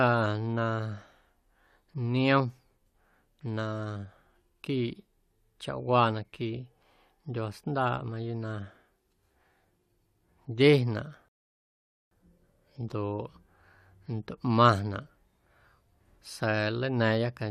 na niom naquiiꞌ chawaa naquiiꞌ ndyuaa sndaaꞌ mayuuꞌ na jndyenaꞌ ndoꞌ ntꞌmaⁿnaꞌ sa̱a̱ nlana̱a̱ⁿya